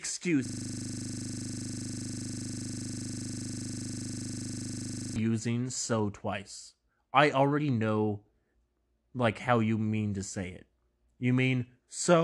excuses. using so twice. I already know, like, how you mean to say it. You mean so,